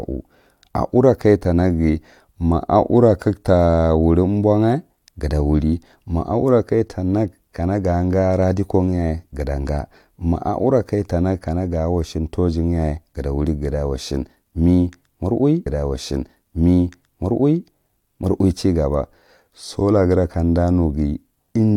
u a u ra kajata naghi, ma a u ra ka ga ta wuri umbaa ga to wuri, ma a u ra kaja tanaga kana ga radiko ayaye gutan ga ma a u ra kana ga washin taugen yaye gata washim, me muvi uwi, mur uwi, muur uwi eheigaba sola gira kanɗa nughi c in